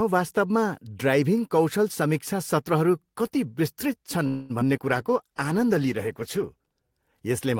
वास्तवमा ड्राइभिङ कौशल समीक्षा सत्रहरू कति विस्तृत छन् भन्ने कुराको आनन्द लिइरहेको छु, यसले